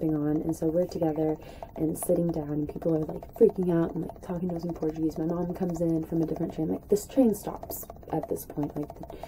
on and so we're together and sitting down and people are like freaking out and like talking to us in portuguese my mom comes in from a different train like this train stops at this point like